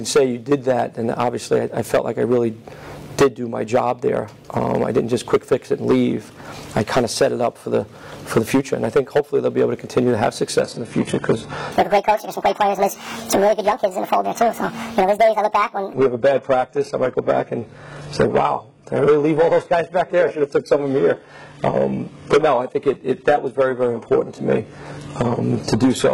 say you did that, then obviously I, I felt like I really did do my job there. Um, I didn't just quick fix it and leave. I kind of set it up for the for the future, and I think hopefully they'll be able to continue to have success in the future because they have a great coach. They got some great players, and there's some really good young kids in the fold there too. So, you know, these days I look back when we have a bad practice, I might go back and say, "Wow, did I really leave all those guys back there? I should have took some of them here. Um, but no, I think it, it, that was very, very important to me um, to do so.